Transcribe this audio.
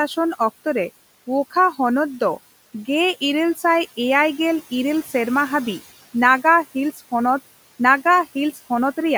ᱥᱟᱥᱚᱱ ᱚᱠᱛᱮ ᱨᱮ ᱣᱳᱠᱷᱟ ᱦᱚᱱᱚᱛ ᱫᱚ ᱑᱘᱗᱘ ᱥᱮᱨᱢᱟ ᱦᱟᱹᱵᱤᱡ ᱱᱟᱜᱟ ᱦᱤᱞᱥ ᱦᱚᱱᱚᱛ ᱱᱟᱜᱟ ᱦᱤᱞᱥ ᱦᱚᱱᱚᱛ ᱨᱮᱭᱟᱜ